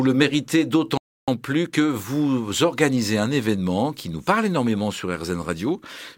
le méritez d'autant plus que vous organisez un événement qui nous parle énormément sur RZN Radio,